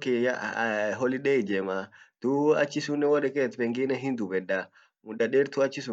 workiyaa holiday ijemaa dub achisunnen waan ijem pengine hiijema muda dertu achisun